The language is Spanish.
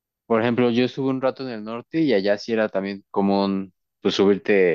Por ejemplo, yo estuve un rato en el norte y allá sí era también común, pues subirte,